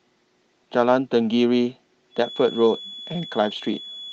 Jalan Tenggiri Deptford Road and Clive Street